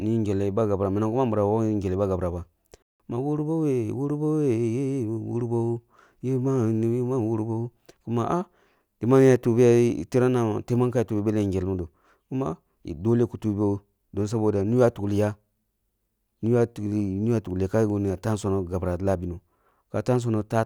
ni ngyel ba gapirah, minam kuma bīrah ba wok ngyeleh ba gapirah ba, ma wurboh yeh wurbohyeye wurboh, yeni man yeni urboh kuma ah gi man tebman ka tubi beleh ngyel mudo? Kuma ah doleh ku tuboh don saboda myova tukliya niyo ah niyo ah tukliya ka yukli ma ya tah sonih gapirah ah lah benoh, ka tah sonoh tah